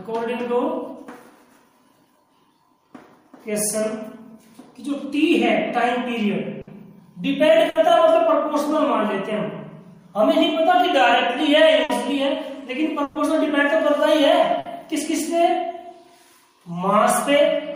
according to question कि जो T है टाइम पीरियड डिपेंड करता है मतलब प्रोपोर्शनल मान लेते हैं हमें नहीं पता कि डायरेक्टली है इनवर्सली है लेकिन प्रोपोर्शनल डिपेंड तो करता ही है किस किस पे मास पे